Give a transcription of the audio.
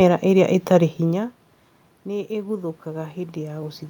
ĩrĩa ĩtarĩ na hinya nĩ ĩgũthũkaga hĩndĩ ya gũcithondeka